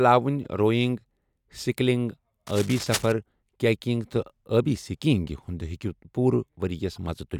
چلاوٕنۍ، rowing, sculling, ٲبی سفر، کیکنگ تہٕ ٲبی سکینگ ہُنٛد ہیکو پوٗرٕ ورۍ یَس مَزٕ